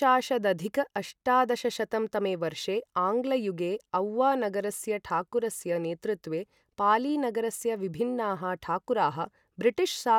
अष्टादशशतं तमे वर्षे आङ्ग्लयुगे, औवा नगरस्य ठाकुरस्य नेतृत्वे पाली नगरस्य विभिन्नाः ठाकुराः ब्रिटिश्